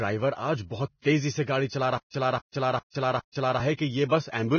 driver آج بہت تیزی سے گاڑی چلا رہا ہے کہ یہ بس ایمبولینس